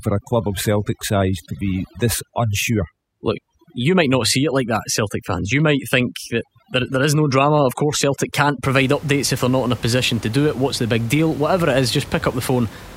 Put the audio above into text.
for a club of Celtic size to be this unsure. Look, you might not see it like that, Celtic fans. You might think that there, there is no drama. Of course, Celtic can't provide updates if they're not in a position to do it. What's the big deal? Whatever it is, just pick up the phone